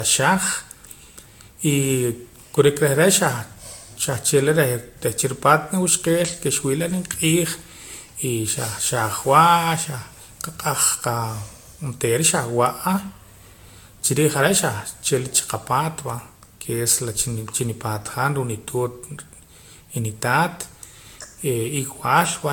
la xaj y kurik reh are' xah chiila reh chiripaat nuwuxqeel ke xwii' la nimq'iij y xah xajwaa qaq'aj onteera xah wa'a chiriij are' xah chila chi qapaat ke es la chinipaat han ruu' nituut y nitaat iwaal